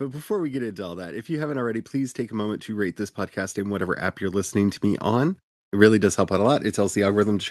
But before we get into all that, if you haven't already, please take a moment to rate this podcast in whatever app you're listening to me on. It really does help out a lot. It tells the algorithm to